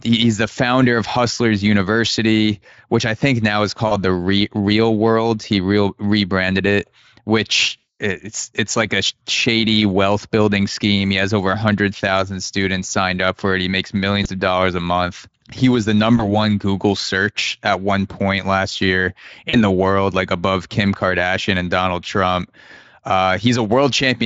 he's the founder of Hustlers University, which I think now is called the Re- Real World. He real rebranded it, which it's it's like a shady wealth building scheme. He has over hundred thousand students signed up for it. He makes millions of dollars a month he was the number one Google search at one point last year in the world, like above Kim Kardashian and Donald Trump. Uh, he's a world champion